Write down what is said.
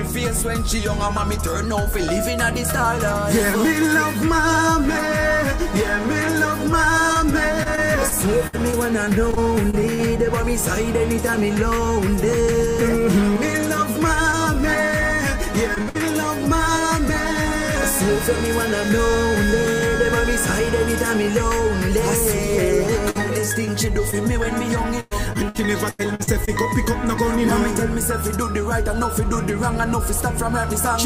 face when she young And mommy turn off for living at this starlight Yeah, me love mommy Yeah, me love mommy for me one and only They by me side anytime me lonely mm-hmm. Me love mommy Yeah, me love mommy So for me one and only Side anytime me lonely. I see countless things she do for me when me young, enough, And she never tell me self fi go pick up no gun, you know. Now tell me self fi do the right, I know fi do the wrong, I know fi stop from right me She